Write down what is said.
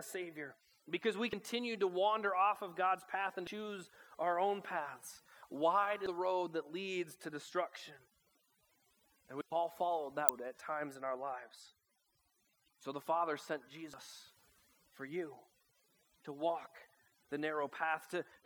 Savior, because we continued to wander off of God's path and choose our own paths. Wide is the road that leads to destruction. And we've all followed that road at times in our lives. So the Father sent Jesus for you to walk the narrow path, to,